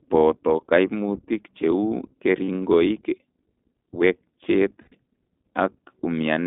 Booto kaimutik cheuu keringoik, wechhet ak umianeet